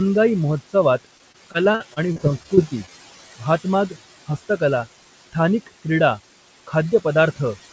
सन्गाई महोत्सवात कला आणि संस्कृती, हातमाग, हस्तकला, स्थानिक क्रीडा, खाद्यपदार्थ,